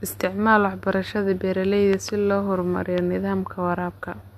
Isticmaal waxbarashada beeralayda si loo horumariyo nidaamka waraabka.